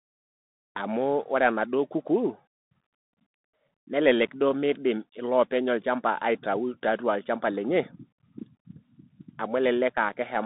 Amu ore enaduo kukuu, nelelek duo midim ilopeny olchamba aitau tiatua olchamba lenye, amu elelek ah keshomo